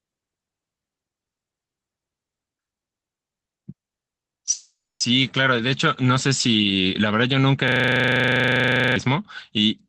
Sí, claro. De hecho, no sé si, la verdad, yo nunca ciclismo y